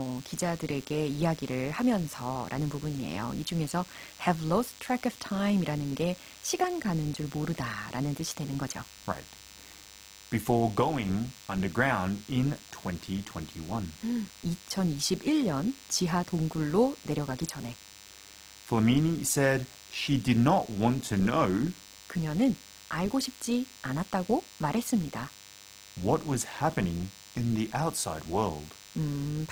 어, 기자들에게 이야기를 하면서라는 부분이에요. 이 중에서 have lost track of time이라는 게 시간 가는 줄 모르다라는 뜻이 되는 거죠. Right. Before going underground in 2021. 2021년 음, 지하 동굴로 내려가기 전에. Flamini said she did not want to know. 그녀는 알고 싶지 않았다고 말했습니다. what was happening in the outside world. 음,